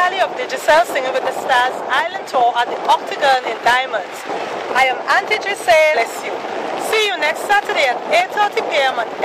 finale of Digicel Singing with the Stars Island Tour at the Octagon in Diamonds. I am Auntie G saying bless you. See you next Saturday at 8.30 p.m. on